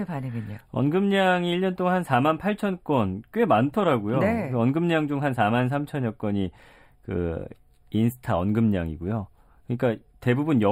반응은요? 언급량이 1년 동안 4만 8천 건 꽤 많더라고요. 네. 그 언급량 중 한 4만 3천여 건이 그 인스타 언급량이고요. 그러니까 대부분